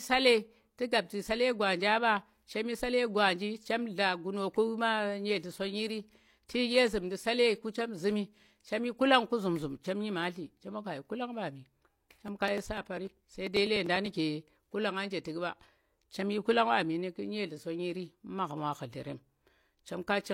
salle, tu gap tu̱ salle gwaanjah ɓa, chem shi salle gwaanji chem dla gunaka ma nyetli sanyin tu̱ yhi dye zu̱mndi salle, chem zu̱mmi chem yi kullang ku zum zum chem nyimatli, chem wa ka yi kullang ɓami, chem ka yi sapari sai dai ledang nu̱ke kullanga nje tu̱k ɓa, chem yi kullang mɓami nu̱ nyetli sonyiri mu̱ magham wa khullerem chem ka ching